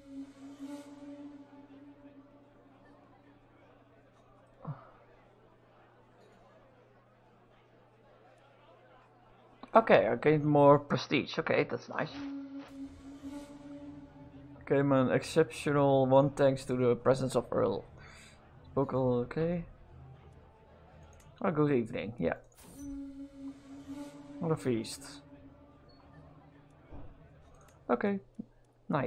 Okay, I gained more prestige. Okay, that's nice. Became an exceptional one thanks to the presence of Earl. Vocal, okay. Oh, good evening, yeah. What a feast. Okay,